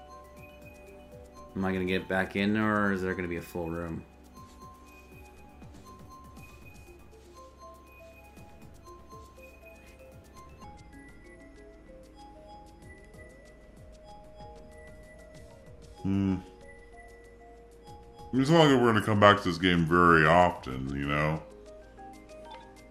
Am I going to get back in, or is there going to be a full room? Hmm. I mean, it's not like we're going to come back to this game very often, you know?